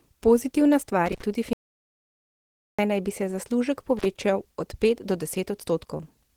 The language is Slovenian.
Pozitivna stvar tudi saj naj bi se zaslužek povečal od pet do deset odstotkov.